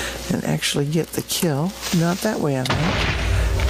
and actually get the kill. Not that way, I mean.